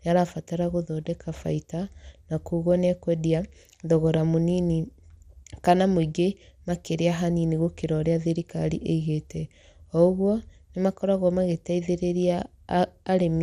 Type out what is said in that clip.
nĩ arabatara gũthondeka baita, na kũguo nĩ ekwendia thogora mũnini kana mũingĩ makĩria hanini gũkĩra ũrĩa thirikari ĩigĩte. O ũguo, nĩ makoragwo magĩteithĩrĩria arĩmi,